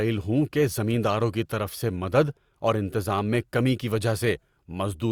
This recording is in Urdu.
ہوں کہ زمینداروں کی طرف سے مدد اور انتظام میں کمی کی وجہ سے مزدوروں